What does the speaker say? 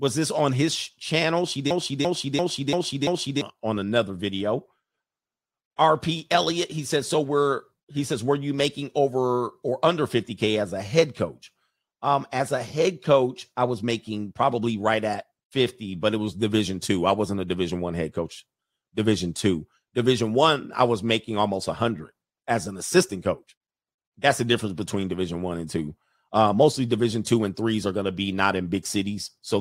Was this on his channel? She didn't on on another video? RP Elliott, he says, so we're he says, were you making over or under 50k as a head coach? Um, as a head coach, I was making probably right at 50, but it was division two. I wasn't a division one head coach, division two. Division one, I was making almost 100 as an assistant coach. That's the difference between Division One and Two. Uh, mostly Division Two and Threes are going to be not in big cities, so